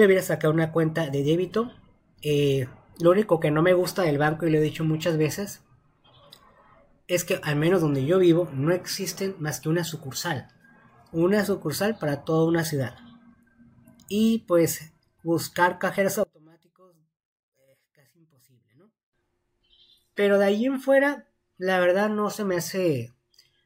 le hubiera sacado una cuenta de débito. Eh, lo único que no me gusta del banco, y lo he dicho muchas veces, es que al menos donde yo vivo no existen más que una sucursal. Una sucursal para toda una ciudad. Y pues buscar cajeros automáticos es eh, casi imposible, ¿no? Pero de ahí en fuera, la verdad no se me hace